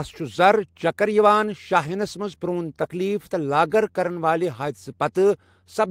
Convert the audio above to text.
چُھ زر، چکر یِوان، شاہ ہینس منز پرون تکلیٖف تہٕ لاگر كرن والہِ حٲدثٕكہِ پتہٕ